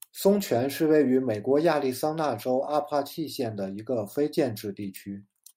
松泉是位于美国亚利桑那州阿帕契县的一个非建制地区。